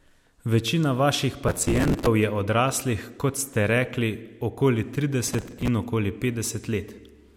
Večina vaših pacientov je odraslih, kot ste rekli, okoli trideset in okoli petdeset let.